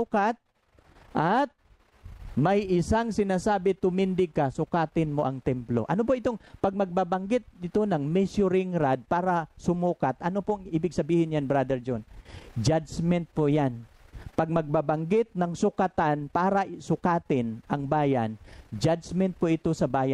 panukat at may isang sinasabi, tumindig ka, sukatin mo ang templo. Ano po itong, pag magbabanggit dito ng measuring rod para sumukat, ano pong ibig sabihin yan, Brother John? Judgment po yan. Pag magbabanggit ng sukatan para sukatin ang bayan, judgment po ito sa bayan